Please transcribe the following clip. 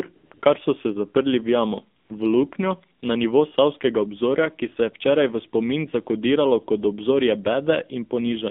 ur, kar so se zaprli v jamo, v luknjo, na nivo savskega obzorja, ki se je včeraj v spomin zakodiralo kot obzorje bede in ponižanja.